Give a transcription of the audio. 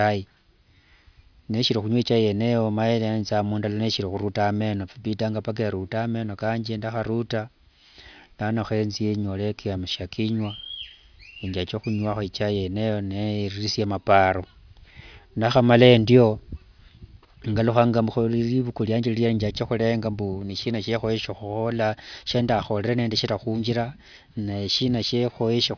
neshiri khunywakho ichai yeneyo omanyire nzithanga mundalo nishiri khuruta meno phibidanga mpaka erude ameno kanje, ndakharura lano khunzie enyole kiamsha kinywa enjake khunywakho ichai yeneyo, neiririsia maparo, ndakhamala endio, ngalukhanga murivuku rianje khurenga mbu nishina shiekhoyekhe khukhola naye shina shiekhoyekhe